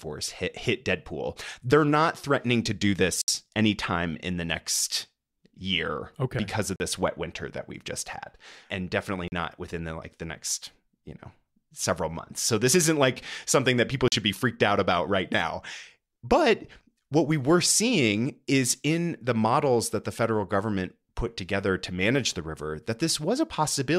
reservoirs hit hit deadpool they're not threatening to do this anytime in the next year okay. because of this wet winter that we've just had and definitely not within the like the next you know several months so this isn't like something that people should be freaked out about right now but what we were seeing is in the models that the federal government put together to manage the river that this was a possibility